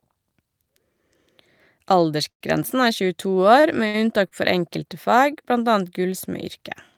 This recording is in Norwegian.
Aldersgrensen er 22 år, med unntak for enkelte fag, blant annet gullsmedyrket.